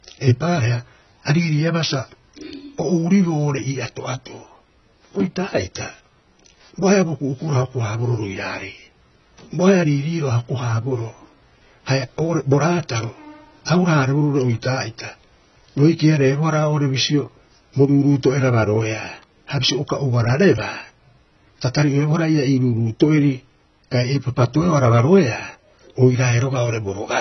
Eipaareha a riiriiabaa sa o ouriboo oo'ore ii ato'atoo. Oitaa'ita, bo ahe'a bo ku'uku'uro a hoko- haaboroo roiraarei. Bo ahe'a riiriiro a hoko- haaboroo haia oo'ore bo raataro, a hura- haareboroo roo'ore oitaa'ita ro hiki- hareebohara oo'ore bisio bo ruuruuto'e a rabaroeea. Ha bisio uka ubararebaa ta tari'oebohara ii'aa ii ruuruuto'eri kai ei papato'e'oo a rabaroeaa, oiraae roga'a oo'ore bo rogaree.